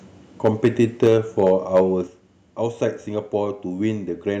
competitor for ours outside Singapore to win the grand